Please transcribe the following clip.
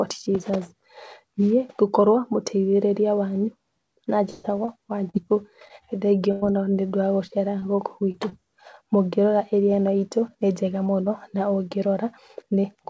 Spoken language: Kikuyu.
Fort Jesu. Niĩ ngũkorwo mũteithĩriria wanyu na njĩtagwo Wanjikũ, nĩ thengiũ mũno nĩ ũndũ wa gũcera gũkũ gwitũ. Mũngĩrora area ĩno itũ nĩ njega mũno na ũngĩrora nĩ